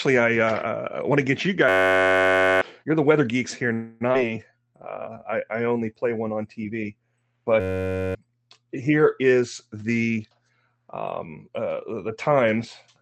actually, I uh, uh want to get you guys' you're the weather geeks here, not me. Uh, I, I, only play one on TV, but here is the um, uh, the times.